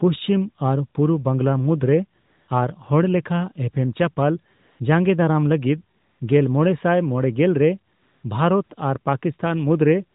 ᱯᱩᱪᱷᱤᱢ ᱟᱨ ᱯᱩᱨᱵᱚ ᱵᱟᱝᱞᱟ ᱢᱩᱫ ᱨᱮ ᱟᱨ ᱦᱚᱲᱞᱮᱠᱷᱟ ᱮᱯᱮᱢᱼᱪᱟᱯᱟᱞ ᱡᱟᱸᱜᱮ ᱫᱟᱨᱟᱢ ᱞᱟᱹᱜᱤᱫ ᱜᱮᱞᱢᱚᱲᱮᱥᱟᱭ ᱢᱚᱲᱮᱜᱮᱞ ᱨᱮ ᱵᱷᱟᱨᱚᱛ ᱟᱨ ᱯᱟᱠᱤᱥᱛᱷᱟᱱ ᱢᱩᱫᱨᱮ